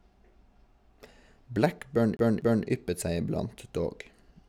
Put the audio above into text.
Blackburn yppet seg iblant, dog.